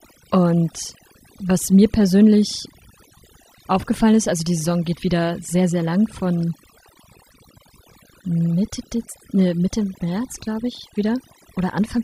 Und was mir persönlich aufgefallen ist, also die Saison geht wieder sehr, sehr lang von Mitte, Dez ne, Mitte März, glaube ich, wieder. Oder Anfang